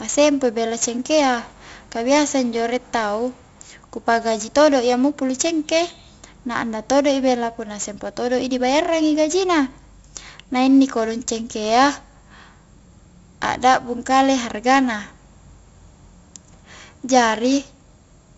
Asempo i bela cengkea, ka biasa injo rie tau ku pa gaji todo i ammupulu cengke, na anda todo i bela punna sempo todo i di bayarraangi gaji na na inni kodong cengkea, a' dakbung kale harga na, jari